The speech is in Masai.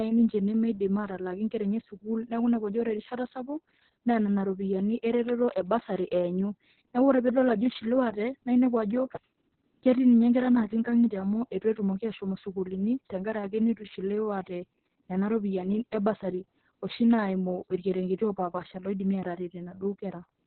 naai ninche nemeidim aatalaaki nkera enye sukuul neeku inepu ajo ore erishata sapuk naa nena ropiyiani ereteto e bursary eenyu neeku ore piidol ajo ishiliwate naa inepu ajo ketii ninye nkera naatii nkang'itie amu itu etumoki ashomo isukuulini tenkaraki nishiliwate nena ropiyiani e bursary oshi naimu irkerengeti opaashipaasha oidimi aataretie inaduo kera.